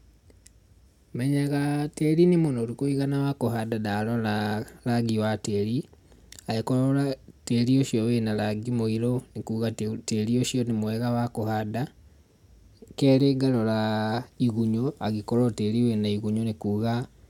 Menyaga tĩĩri nĩ mũnoru kũigana wa kũhanda ndarora rangi wa tĩĩri, angĩkorũo tĩĩri ũcio wĩ na rangi mũirũ nĩ kuuga tĩĩri ũcio nĩ mwega wa kũhanda. Kerĩ ngarora igunyũ, angĩkorũo tíĩri wĩ na igunyũ nĩ kuuga